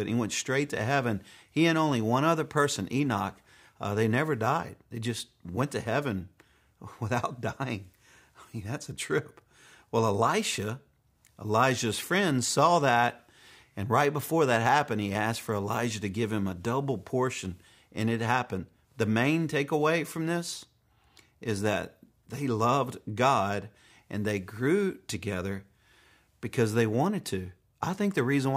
it. He went straight to heaven. He and only one other person, Enoch, uh, they never died. They just went to heaven without dying. I mean, that's a trip. Well, Elisha, Elijah's friend, saw that, and right before that happened, he asked for Elijah to give him a double portion, and it happened. The main takeaway from this is that they loved God and they grew together because they wanted to. I think the reason